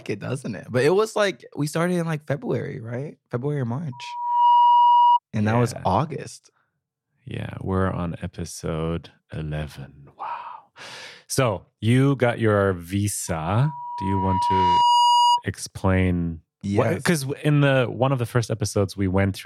it, doesn't it? But it was like we started in like February, right? February or March. And yeah. that was August. Yeah, we're on episode 11. Wow. So you got your visa. Do you want to explain? Yeah, Because in the one of the first episodes, we went